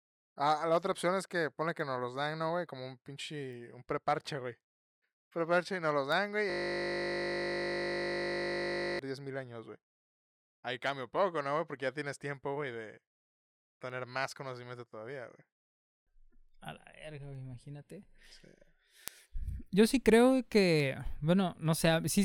Ah, la otra opción es que pone que nos los dan, ¿no, güey? Como un pinche. un preparche, güey. Preparche y nos los dan, güey. Y 10.000 años, güey. Ahí cambio poco, ¿no, güey? Porque ya tienes tiempo, güey, de tener más conocimiento todavía, güey. A la verga, güey, imagínate. Yo sí creo que, bueno, no sé, sí